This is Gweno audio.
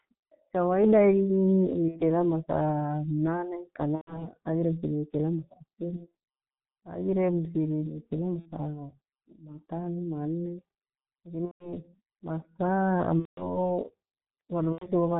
Kawidainyi ni chilaa mathaamnane kana haghire mfiri nichilaa masaa kumi haghire mfiri nichilaa mathaa matanu, manne lakini mathaa ambagho vandu vashighwa